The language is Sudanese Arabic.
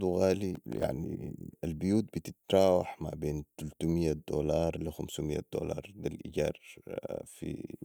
برضو غالي يعني البيوت بتتراوح مابين تلتميه دولار لي خمسميه دولار ده الايجار